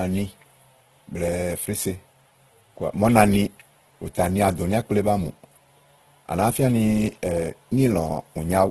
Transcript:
blɛ̀ɛ fése màa ú na ni, ù tà nià dònìà ákple ba mùù, à nàá fía ni níìlɔ̃ nyòo